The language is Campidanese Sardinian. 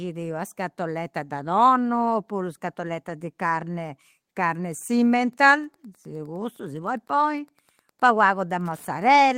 una scatulledda de tonno, opuru scatulledda di carne, carne, si cussu si podit ponni, pagu pagu de mozzarella,